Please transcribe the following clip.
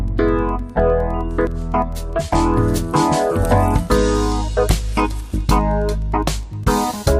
Música